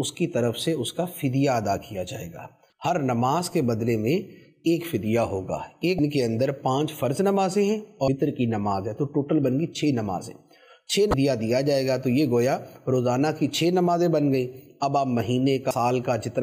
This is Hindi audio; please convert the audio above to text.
उसकी तरफ से उसका फ़िदिया अदा किया जाएगा हर नमाज के बदले में एक फ़िदिया होगा एक दिन के अंदर पांच फ़र्ज नमाजें हैं वितर की नमाज है तो टोटल बन गई छः नमाजें छः फ़िदिया दिया जाएगा तो ये गोया रोज़ाना की छः नमाज़ें बन गई अब आप महीने साल का जितना